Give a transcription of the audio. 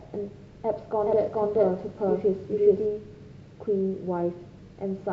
and absconded to Perth with his beauty queen wife and